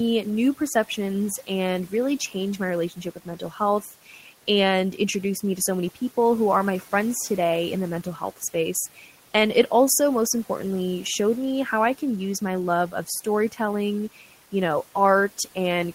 me new perceptions and really changed my relationship with mental health and introduced me to so many people who are my friends today in the mental health space. And it also, most importantly, showed me how I can use my love of storytelling, you know, art, and